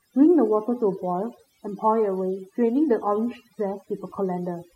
bring the water to a boil and pour it away draining the orange zest with a colander